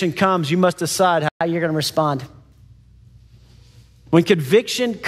comes, you must decide how you're going to respond. When conviction